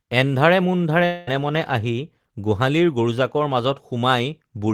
এন্ধাৰেমুন্ধাৰে মনে মনে আহি গোহালিৰ গৰুজাকৰ মাজত সোমাই